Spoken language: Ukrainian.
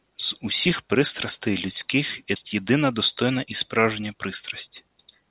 З усіх пристрастей людських – єдина достойна і справжня пристрасть.